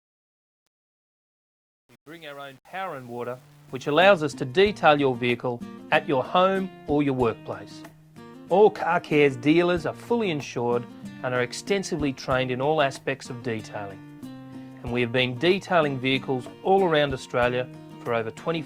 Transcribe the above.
detailers will come to you. We bring our own power and water, which allows us to detail your vehicle at your home or your workplace. All Car Care's dealers are fully insured and are extensively trained in all aspects of detailing and we have been detailing vehicles all around Australia for over 25